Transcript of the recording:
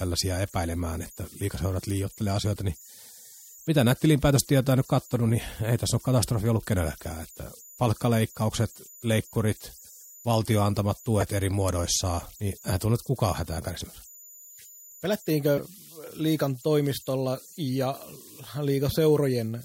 tällaisia epäilemään, että liikaseurat liiottelee asioita, niin mitä näitä tilinpäätöstietoja nyt katsonut, niin ei tässä ole katastrofi ollut kenelläkään, että palkkaleikkaukset, leikkurit, valtio antamat tuet eri muodoissaan, niin eihän tuo kukaan hätään kärsimässä. Pelättiinkö liikan toimistolla ja liikaseurojen